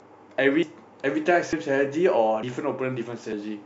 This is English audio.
every every time same strategy or different opponent different strategy